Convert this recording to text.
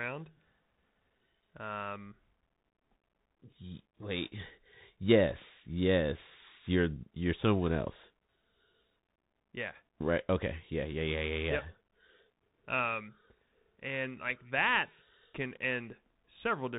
around. Um, wait, yes, yes, you're you're someone else. Yeah. Right. Okay. Yeah. Yeah. Yeah. Yeah. Yeah. Yep. Um, and like that can end several